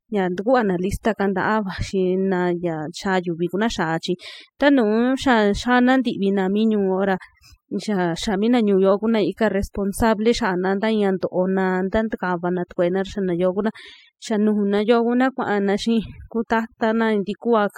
ya tukuva na listaka ntaa vaxina ya, xiaa yuvi kuna xaa chi tanuu xa yia na ntivina mi ñiu'uo ra xa, xa mina ñiu'uyo kuna ika responsable xaana ntaia ntoona, ta takavana takena ra xia nayo kuna, xia nujuna yoo kuna, kuaana xii kuta'tana tikuaka